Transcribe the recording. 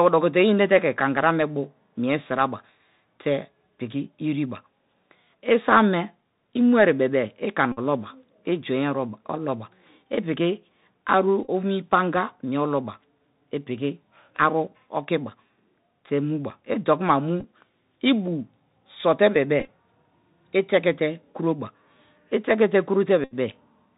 dokokowere inete ke kangarame bio mie saraba te piki ireba isam mw inweri bebe i cana oloba i juin oloba ipiki aru owin panga mie oloba ipiki aru okiba te muba. I dokuma omu i bu so te bebe-e i tekote kuroba i tekete kurote bebe-e